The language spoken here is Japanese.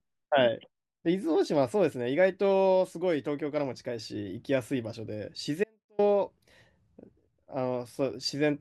はい。で、伊豆大島はそうですね、意外とすごい東京からも近いし、行きやすい場所で、自然と、あの、そう、自然